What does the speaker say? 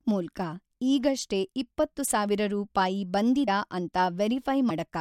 ಮೂಲ್ಕ ಈಗಷ್ಟೇ ಇಪ್ಪತ್ತು ಸಾವಿರ ರೂಪಾಯಿ ಬಂದಿದ್ಯಾ ಅಂತ ವೆರಿಫೈ಼